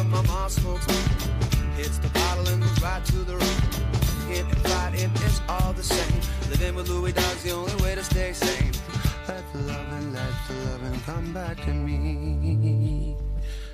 when my mom smokes me. Hits the bottle and goes right to the room. Hit and fight and it's all the same. Living with Louis Dog's the only way to stay sane. Let the love and let the love and come back to me.